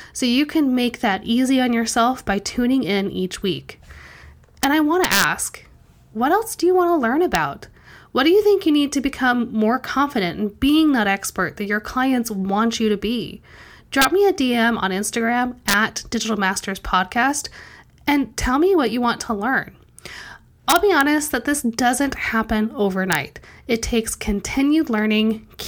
so you can make that easy on yourself by tuning in each week. And I want to ask, what else do you want to learn about? What do you think you need to become more confident in being that expert that your clients want you to be? Drop me a DM on Instagram at Digital Masters Podcast and tell me what you want to learn. I'll be honest that this doesn't happen overnight. It takes continued learning,